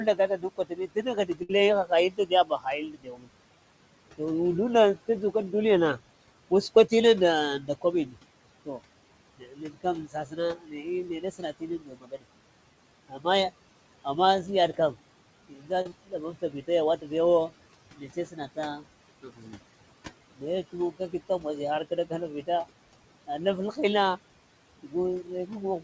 lagata daŋ kwatami dəɗap guleŋe haha it tadiya ba hail deyewo to undunda tə dzuk aŋ duniya na kol səkwat nda koɓini to nede kam səsana tə neɗe səna tə innunda megaɗe amma-amma yaɗ kam ɗamafta bi taya watəv yawo netse sənata aŋ ghagini ne tə monka kagi taguŋ zighaɗ vita ləflihina gu gol